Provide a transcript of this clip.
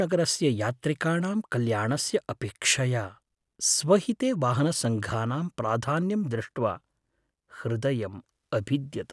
यात्रिकाणां कल्याणस्य अपेक्षया स्वहिते वाहनसङ्घानां प्राधान्यं दृष्ट्वा ह्दयम् अभिद्यत।